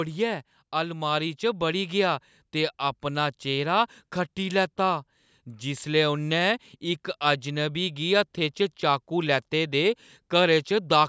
दौड़ियै अलमारी च बड़ी गेआ ते अपना चेह्‌रा खट्टी लैता जिसलै उʼन्नै इक अजनबी गी हत्थै च चाकू लैते दे घरै च